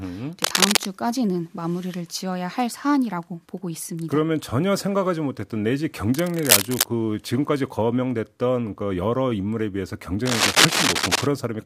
음흠. 이제 다음 주까지는 마무리를 지어야 할 사안이라고 보고 있습니다. 그러면 전혀 생각하지 못했던 내지 경쟁력이 아주 그 지금까지 거명됐던 그 여러 인물에 비해서 경쟁력이 훨씬 높은 그런 사람이